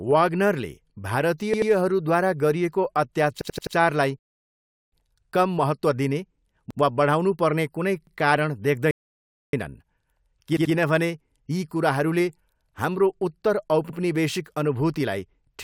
वाग्नरले भारतीयहरूद्वारा गरिएको अत्याचारलाई कम महत्त्व दिने वा बढाउनुपर्ने कुनै कारण देख्दैनन् किनभने यी कुराहरूले 'हाम्रो उत्तरऔपनिवेशिक अनुभूतिलाई